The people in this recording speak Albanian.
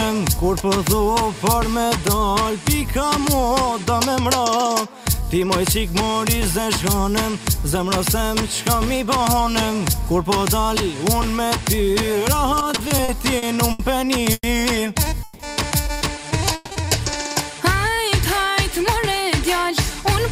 Kur për po dhu për me dal Pika mu da me mra Ti më qik mori zë shkonëm Zemrosem që ka mi bëhonëm Kur për po dal unë me ty Rahat vetjen unë për një